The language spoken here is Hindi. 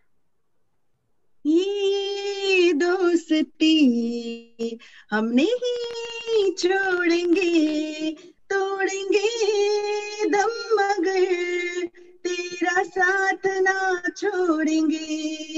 ये दोस्ती हम नहीं छोड़ेंगे तोड़ेंगे दम मगर तेरा साथ ना छोड़ेंगे